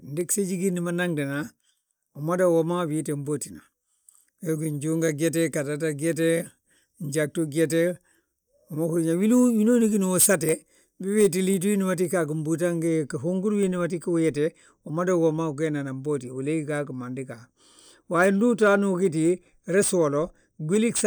ndi gsiji giindi ma naŋdina, umada wi woma wii tti bóotina. We gí njuunga gyete, ggatata gyete, gjagbu gyete, wima uhúri yaa winooni gíni usate, ndi we wéeti liiti wiindi ma tiga a gimbúuta, ngi gihuungur wiindi teg gí gyete. Umadawi womma wi geenan bóoti, uleey ga gimandi ga. Wa ndu uto hanu ugiti resi wolo, gwili gsati